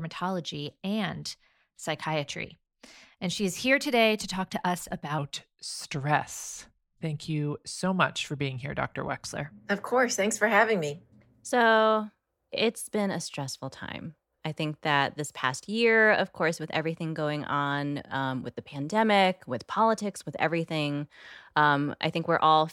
dermatology and psychiatry. And she is here today to talk to us about stress. Thank you so much for being here, Dr. Wechsler. Of course. Thanks for having me. So, it's been a stressful time I think that this past year, of course, with everything going on um, with the pandemic, with politics, with everything, um, I think we're all